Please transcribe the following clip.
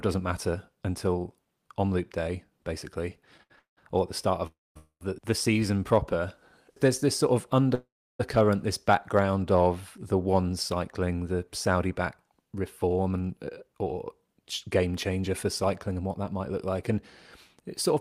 doesn't matter until Omloop day, basically, or at the start of the, the season proper. There's this sort of undercurrent, this background of the one cycling, the Saudi back reform, and uh, or game changer for cycling and what that might look like. And it's sort